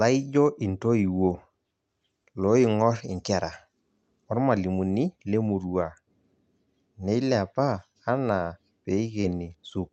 Laijo intoiwo, looing'or inkera, ormalimuni lemurua, neilepa anaa peikeni sukuul.